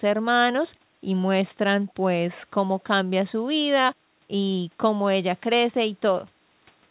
hermanos y muestran pues cómo cambia su vida y cómo ella crece y todo.